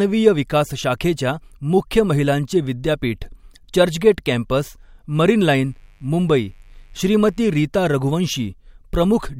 मानवीय विकास शाखेच्या मुख्य महिलांचे विद्यापीठ चर्चगेट कॅम्पस मरीन लाईन मुंबइ श्रीमती रीता रघुवंशी प्रमुख